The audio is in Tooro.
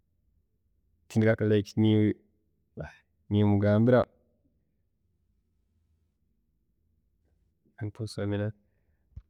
like nimugambira,